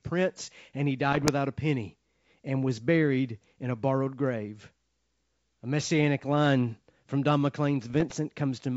prints, and he died without a penny and was buried in a borrowed grave. A messianic line from Don McLean's Vincent comes to